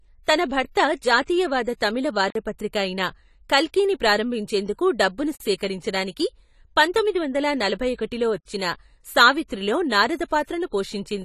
తన భర్త జాతీయవాద తమిళ వారపత్రిక అయిన కల్కిని ప్రారంభించేందుకు డబ్బును సేకరించడానికి, పంతొమ్మిది వందల నలభై ఒకటిలో వచ్చిన సావిత్రిలో నారద పాత్రను పోషించింది.